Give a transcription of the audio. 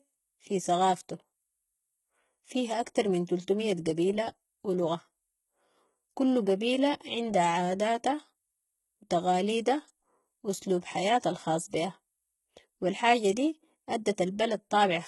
في ثقافته، فيها اكتر من تلتمية قبيلة و لغة، كل قبيلة عندها عاداتها و تقاليدها و اسلوب حياتها الخاص بيها و الحاجة دي ادت البلد طابع